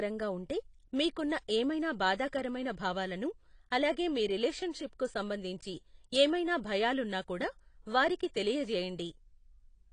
ఉంటే, మీకున్న ఏమైనా బాధాకరమైన భావాలను, అలాగే మీ రిలేషన్‌షిప్‌కు సంబంధించి ఏమైనా భయాలున్నా కూడా వారికి తెలియజేయండి.